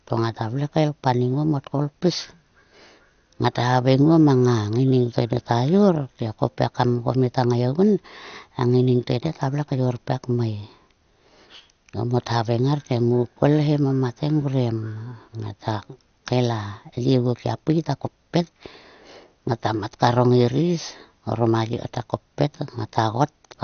To ngat kal i paneng muo mot koul kpis ngata haveng nguo mang a ngaining to edo ta yor te ko pekam ko meta ngaigun. A ngaining to eda ta vle kyor pekmei. To mota haveng ngar te mu kol he mamat he ngor em. Ngata kael a ye ogua kia pui ta koppet. Ngata mat karo ngairis orom a ye ko ta koppet. Ngata got